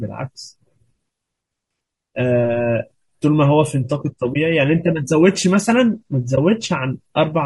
بالعكس آه، طول ما هو في نطاق الطبيعي يعني انت ما تزودش مثلا ما تزودش عن اربع